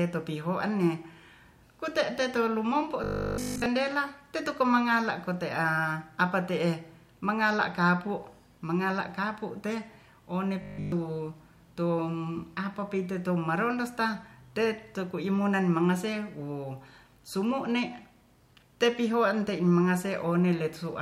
topiohan ne kute teto lumompo tamaisu jendela tetukomanggala kote'a apa te'e mangala kapu- te one peitu tum apa pitu tu maronos sta te'tu ikomunan mangase wo sumu'ne tepi'uhuhan mangase one letsu'a